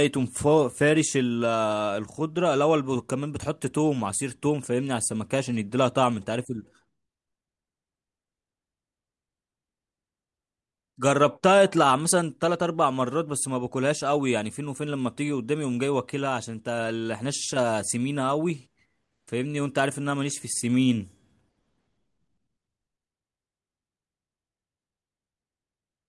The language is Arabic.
ايه تقوم فا- فارش ال- آه، الخضره الاول ب- كمان بتحط توم عصير توم فاهمني على السمكه عشان يديلها طعم انت عارف ال- جربتها يطلع مثلا تلات اربع مرات بس ما باكلهاش قوي يعني فين وفين لما بتيجي قدامي قوم جاي واكلها عشان انت اللي احناش سمينه قوي فاهمني وانت عارف ان انا ماليش في السمين